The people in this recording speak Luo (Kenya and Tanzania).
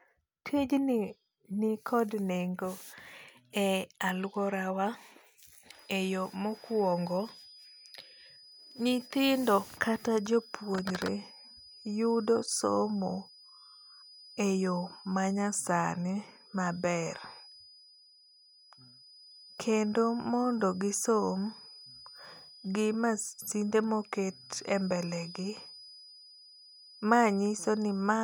Tijni ni kod nengo e aluora wa e yo mokuongo, nyithindo kata jopuonjre yudo somo e yo manyasani maber. Kendo mondo gisom gi masinde moket e mbele gi, ma nyiso ni ma